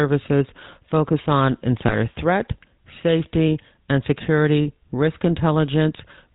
services focused on insider threat, safety, and security risk intelligence,